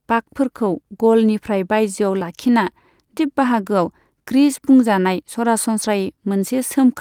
पाकफोरखौ गलनिफ्राय बायजोआव लाखिना, बाहागोआव क्रीज बुंजानाय सरासनस्रायै मोनसे सोमखोर,